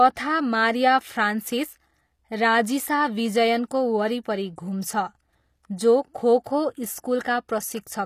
कथा Maria Francis, Rajisha विजयनको वरिपरि घुम्छ जो खोखो स्कुलका प्रशिक्षक